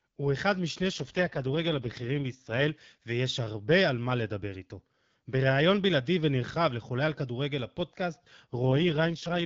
הוא אחד משני שופטי הכדורגל הבכירים בישראל, ויש הרבה על מה לדבר איתו. בריאיון בלעדי ונרחב לחולה על כדורגל הפודקאסט, רועי ריינשרייבר